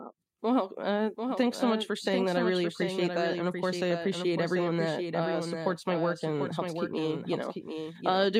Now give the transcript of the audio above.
up. Well, uh, thanks so much for saying that. I really appreciate that, and of course, I appreciate everyone that uh, supports my work and helps keep me, you know,